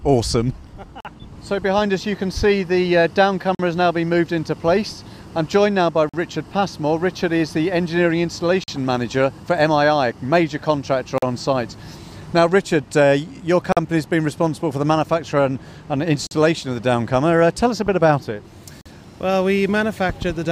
Awesome. so behind us you can see the uh, downcomer has now been moved into place. I'm joined now by Richard Passmore. Richard is the Engineering Installation Manager for MII, major contractor on site. Now, Richard, uh, your company's been responsible for the manufacture and, and installation of the downcomer. Uh, tell us a bit about it. Well, we manufactured the